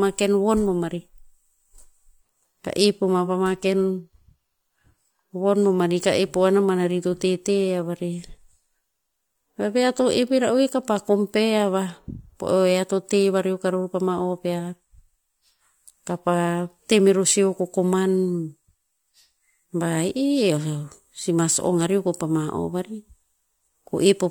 ma ken von bomarih. Ka ep o ma pama ken, von bomarih ka ep po o a naban narih to tete a varer. Ve ve ea to ep ira'oer kapah kompea avah po o ear to te vareok karor pama o pear. Kapa te meror si o vakokoman bah, ih, eo- eo si mas ong areok pama o varih. Ko ep poh